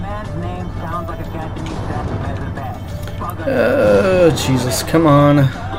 man's name sounds like a Cantonese dance better than Bugger Oh, Jesus, come on.